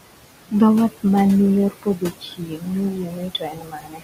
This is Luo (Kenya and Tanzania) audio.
Dho wath ma ni yor podho chieng` miwuoye no en mane?